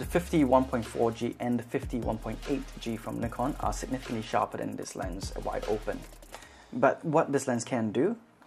the 51.4G and the 51.8G from Nikon are significantly sharper than this lens wide open. But what this lens can do